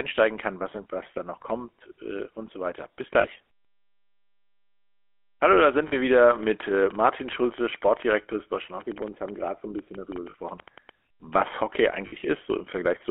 einsteigen kann, was, was da noch kommt äh, und so weiter. Bis gleich. Hallo, da sind wir wieder mit äh, Martin Schulze, Sportdirektor des Deutschen Hockeybunds, haben gerade so ein bisschen darüber gesprochen, was Hockey eigentlich ist, so im Vergleich zu